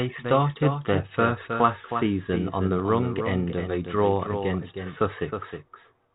They started their first-class season on the wrong end of a draw against Sussex.